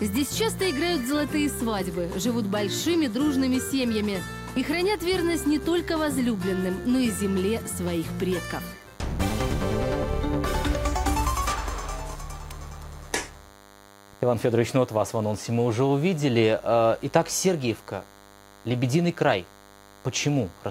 Здесь часто играют золотые свадьбы, живут большими дружными семьями и хранят верность не только возлюбленным, но и земле своих предков. Иван Федорович, ну от вас в анонсе мы уже увидели. Э, итак, Сергиевка, Лебединый край. Почему?